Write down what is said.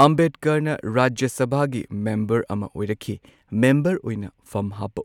ꯑꯝꯕꯦꯗꯀꯔꯅ ꯔꯥꯖ꯭ꯌ ꯁꯚꯥꯒꯤ ꯃꯦꯝꯕꯔ ꯑꯃꯥ ꯑꯣꯏꯔꯛꯈꯤ꯫ ꯃꯦꯝꯕꯔ ꯑꯣꯢꯅ ꯐꯝ ꯍꯥꯞꯄ